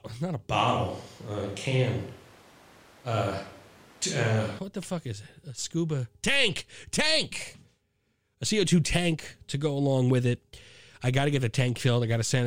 not a bottle, uh, can. Uh, t- uh, what the fuck is it? A scuba tank, tank, a CO2 tank to go along with it. I got to get the tank filled. I got to